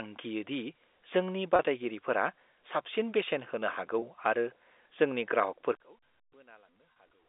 आं गियोदि जोंनि बादायगिरिफोरा साबसिन बेसेन होनो हागौ आरो जोंनि ग्राहकफोरखौ बोना लांनो हागौ।